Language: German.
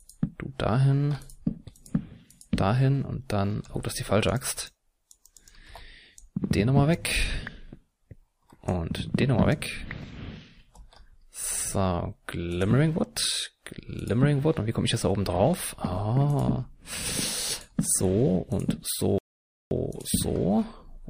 du dahin, dahin und dann... Oh, das ist die falsche Axt. Den nochmal weg. Und den nochmal weg. So, Glimmering Wood. Glimmering Wood. Und wie komme ich jetzt da oben drauf? Ah. So und so, so.